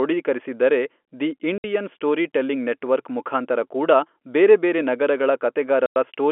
ಕ್ರೋಢೀಕರಿಸಿದ್ದರೆ, the Indian story telling network ಮುಖಾಂತರ ಕೂಡಾ ಬೇರೆ ಬೇರೆ ನಗರಗಳ ಕತೆಗಾರರ ಸ್ಟೋರಿ